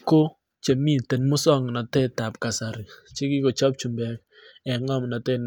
che chemiten miswoknotetab kasari chekikocho chumbek eng ngomnatet